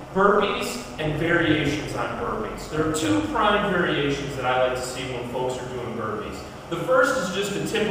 burpees and variations on burpees. There are two prime variations that I like to see when folks are doing burpees. The first is just a